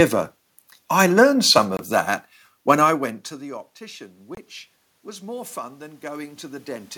I learned some of that when I went to the optician, which was more fun than going to the dentist,